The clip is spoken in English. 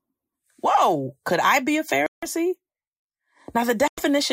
Whoa, could I be a Pharisee? Now, the definition